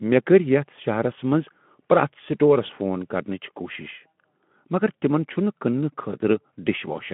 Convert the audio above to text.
مےٚ کٔرۍ یتھ شہرس منٛز پرٛیتھ سٹورس فون کرنٕچ کوشش، مگر تِمن چھِنہٕ کٕننہٕ خٲطرٕ ڈِش واشر۔